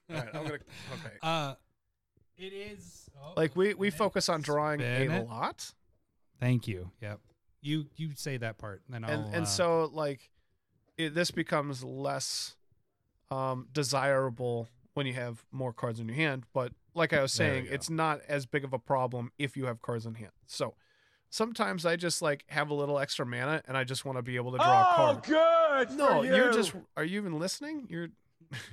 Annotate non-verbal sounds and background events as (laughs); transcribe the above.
All right, I'm gonna. Okay. (laughs) Uh, it is oh, like we we focus on drawing a lot. Thank you. Yep. You you say that part, and I'll, and, and uh, so like it, this becomes less um, desirable when you have more cards in your hand. But like I was saying, it's not as big of a problem if you have cards in hand. So sometimes I just like have a little extra mana and I just want to be able to draw oh, a card. good. No, you. are just are you even listening? You're